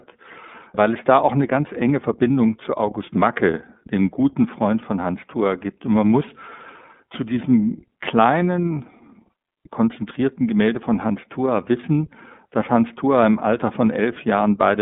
hat, weil es da auch eine ganz enge Verbindung zu August Macke, dem guten Freund von Hans Thua, gibt. Und man muss zu diesem kleinen, konzentrierten Gemälde von Hans Thua wissen, dass Hans Thua im Alter von elf Jahren beide